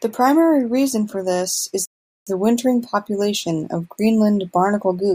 The primary reason for this is the wintering population of Greenland barnacle